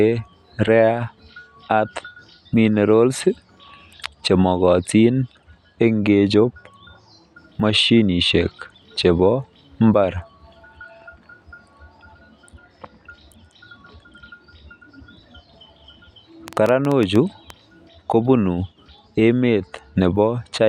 Rare Earth Minerals chemokotin eng kechop moshinishek chebo mbar. Karanochu kobunu emet nebo